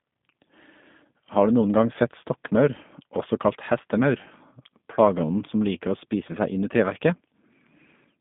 Har du noen gang sett stokkmaur, også kalt hestemaur, plageånden som liker å spise seg inn i treverket?